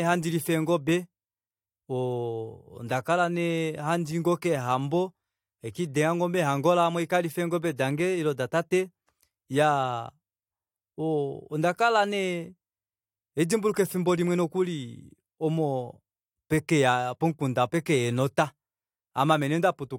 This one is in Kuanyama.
handi lifa eengobe oo ondakala handii ngoo kehambo haikalifa eengobe dange ile datate iyaa oo ondakala nee ohaidimbuluka efimbo limwe nokuli pekeya pomukunda pekeya enota ame aame ndee ndaputuka